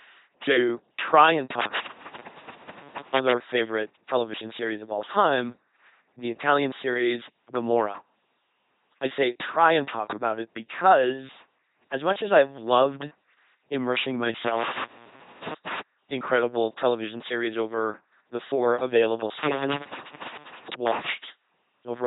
to try and talk favorite television series of all time, the Italian series Gomorrah. I say try and talk about it because, as much as I've loved immersing myself incredible television series over the four available watched over